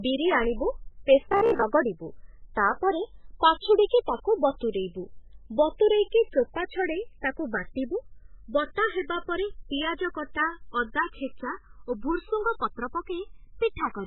ବିରି ଆଣିବୁ, ପେଷାରେ ରଗଡ଼ିବୁ, ତାପରେ ପାଛୁଡ଼ିକି ତାକୁ ବତୁରେଇବୁ, ବତୁରେଇକି ଚୋପା ଛଡ଼େଇ ତାକୁ ବାଟିବୁ, ବଟା ହେବା ପରେ ପିଆଜ କଟା, ଅଦା ଛେଚା ଓ ଭୁର୍ସୁଙ୍ଗ ପତ୍ର ପକେଇ ପିଠା